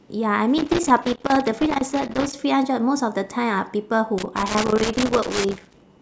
ya I mean these are people the freelancer those freelance job most of the time are people who I have already work with